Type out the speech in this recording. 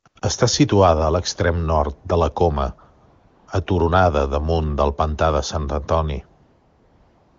Està situada a l'extrem nord de la Coma, aturonada damunt del pantà de Sant Antoni.